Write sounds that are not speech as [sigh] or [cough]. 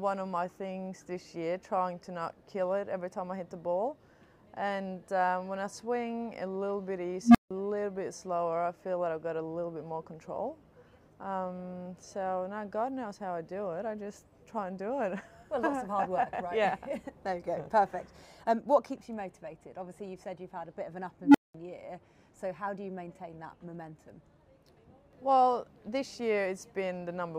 one of my things this year, trying to not kill it every time I hit the ball. And um, when I swing a little bit easier, little bit slower, I feel that I've got a little bit more control. Um, so now God knows how I do it. I just try and do it. Well, lots of hard work, right? yeah. [laughs] there you go. Perfect. Um, what keeps you motivated? Obviously, you've said you've had a bit of an up year. So how do you maintain that momentum? Well, this year it's been the number